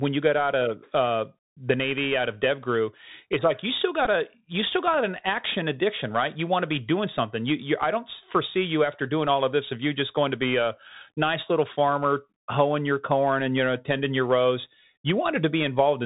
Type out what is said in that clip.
when you got out of uh, the Navy, out of DevGru? It's like you still got a you still got an action addiction, right? You want to be doing something. You, you, I don't foresee you after doing all of this of you just going to be a nice little farmer hoeing your corn and you know tending your rows. You wanted to be involved